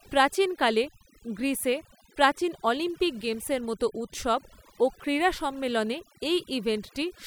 প্রাচীনকালে, গ্রীসে প্রাচীন অলিম্পিক গেমসের মতো উৎসব ও ক্রীড়া সম্মেলনে এই ইভেন্টটি